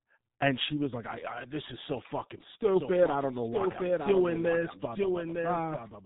And she was like, I, I this is so fucking stupid. I don't know why I'm doing this." Blah blah blah blah blah.